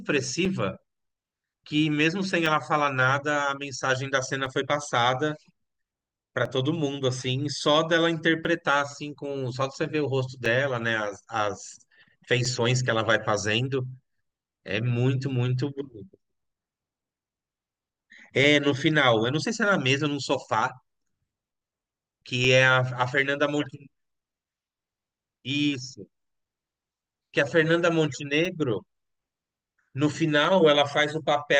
expressiva que mesmo sem ela falar nada, a mensagem da cena foi passada para todo mundo, assim, só dela interpretar, assim, com só de você ver o rosto dela, né, as, as feições que ela vai fazendo, é muito, muito bonito. É, no final, eu não sei se é na mesa ou num sofá, que é a, a Fernanda Montenegro, isso, que a Fernanda Montenegro, no final, ela faz o papel